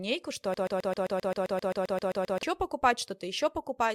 линейку, что еще покупать, что-то еще покупать.